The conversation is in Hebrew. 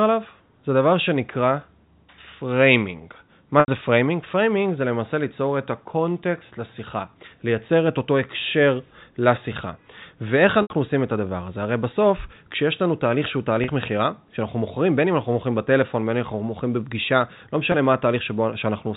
עליו זה דבר שנקרא פריימינג. מה זה פריימינג? פריימינג זה למעשה ליצור את הקונטקסט לשיחה, לייצר את אותו הקשר לשיחה. ואיך אנחנו עושים את הדבר הזה? הרי בסוף, כשיש לנו תהליך שהוא תהליך מכירה, כשאנחנו מוכרים, בין אם אנחנו מוכרים בטלפון, בין אם אנחנו מוכרים בפגישה, לא משנה מה התהליך שבו, שאנחנו